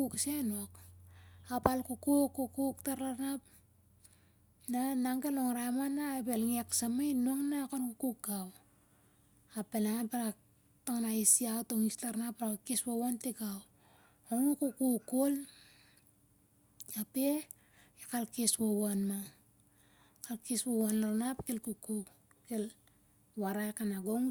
sen ok. Ap al kukuk, kukuk tar lar na ap na e nang kel longrai ia ma na el ngek su ma i nong, na wok kon kukuk gau. Ap el an ap el tangnai is ia tong ia lar na. Ol kes wowon tingau, gong u kukuk ko'l. Ape ia kal kes wowon ma. Al kes wowon lar na ap kel warai lar na "gong